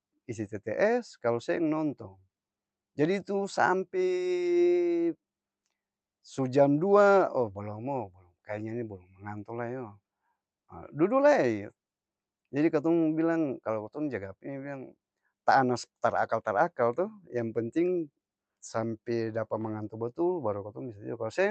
isi tts, kalo seng nontong. Jadi tu sampee su jam dua, o balom o balom kaya nya ini balom manganto lai o, aa dudu lai, jadi katong bilang kalo katong jaga apa ini bilang ta'anas tar akal- tar akal to yang penting, sampe dapa manganto batul baru katong bisa tidor kalo